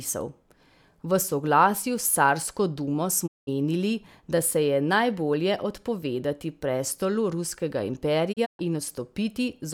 zapisal: 'V soglasju s carsko dumo smo menili, da se je najbolje odpovedati prestolu ruskega imperija in odstopiti z